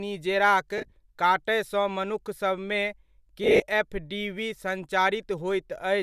स्पिनिजेराक काटयसँ मनुक्खसभमे केएफडीवी सञ्चारित होइत